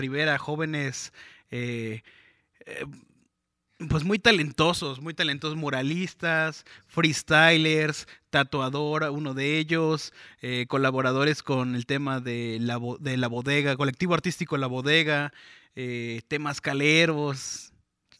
Rivera, jóvenes eh, pues muy talentosos, muy talentosos muralistas, freestylers, tatuador, uno de ellos, eh, colaboradores con el tema de la, de la, bodega, colectivo artístico La Bodega, eh, temas caleros.